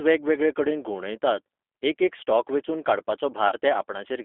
वेगवेगळे कडेन घुंवडायतात, एकेक स्टॉक वेंचून काडपाचो भार ते आपणाचेर